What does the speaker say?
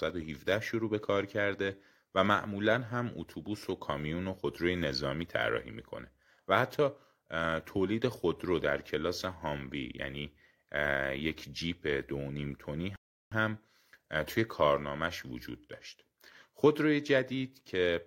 شروع به کار کرده و معمولا هم اتوبوس و کامیون و خودروی نظامی طراحی میکنه و حتی تولید خودرو در کلاس هاموی یعنی یک جیپ دونیم تونی هم توی کارنامهش وجود داشت خودروی جدید که